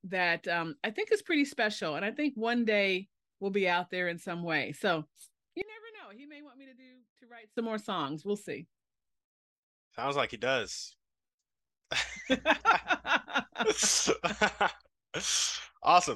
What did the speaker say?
that um, I think is pretty special, and I think one day will be out there in some way. So you never know. He may want me to do to write some more songs. We'll see. Sounds like he does. awesome.